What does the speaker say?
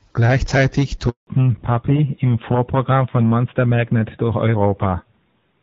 Gleichzeitig tourten Puppy im Vorprogramm von Monster Magnet durch Europa.